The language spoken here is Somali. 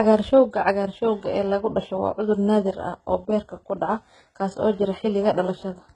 Cagaarshowga cagaarshowga ee lagu dhasho waa cudur naadir ah oo beerka ku dhaca kaas oo jira xilliga dhalashada.